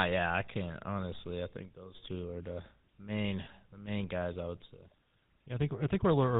yeah, I can't honestly. I think those two are the main the main guys. I would say. Yeah, I think I think we're a little